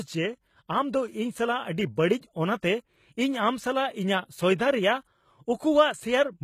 ᱡᱮ ᱟᱢ ᱫᱚ ᱤᱧ ᱥᱟᱞᱟᱜ ᱟᱹᱰᱤ ᱵᱟᱹᱲᱤᱡ ᱚᱱᱟᱛᱮ ᱤᱧ ᱟᱢ ᱥᱟᱞᱟᱜ ᱤᱧᱟᱹᱜ ᱥᱚᱭᱫᱟ ᱨᱮᱭᱟᱜ ᱩᱠᱩᱣᱟᱜ ᱥᱮᱭᱟᱨ